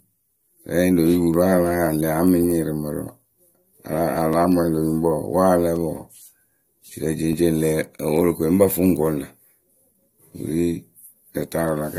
Rɛ mɨ lö yupurǝ we a laa yaa ŋ le amɨ nyɩɩ rɨ mǝrǝ a- a láa mweŋ lö nyuŋkpǝ wǝ we a lǝǝ pɨ wǝ jirǝ jeŋceŋ le Worokoyǝ ŋ pǝ fɨ ŋ koonu lǝ̈ wɨ ri lɛtaarɨwǝ la